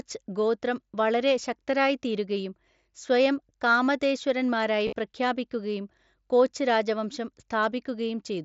Coach ഗോത്രം വളരെ ശക്തരായിത്തീരുകയും സ്വയം കാമതേശ്വരന്മാരായി പ്രഖ്യാപിക്കുകയും കോച്ച് രാജവംശം സ്ഥാപിക്കുകയും ചെയ്തു.